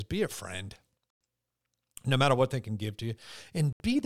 be a friend no matter what they can give to you and be